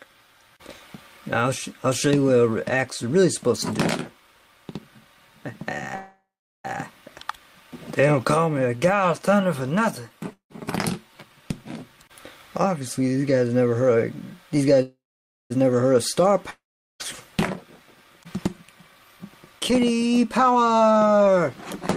Now I'll, sh I'll show you what axe is really supposed to do. they don't call me a god of thunder for nothing. Obviously, these guys never heard. Of, these guys never heard of star power kitty power! I